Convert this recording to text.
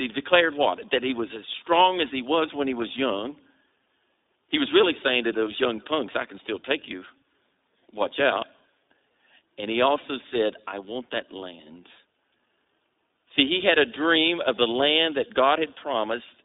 he declared what? That he was as strong as he was when he was young. He was really saying to those young punks, I can still take you. Watch out. And he also said, I want that land See, he had a dream of the land that God had promised,